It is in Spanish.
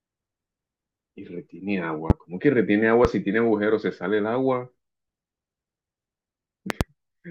y retiene agua. ¿Cómo que retiene agua si tiene agujeros? Se sale el agua. O